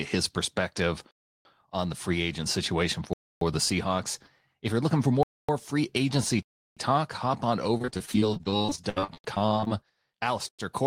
his perspective on the free agent situation for the Seahawks. If you're looking for more free agency talk, hop on over to fieldgulls.com. Alistair Corp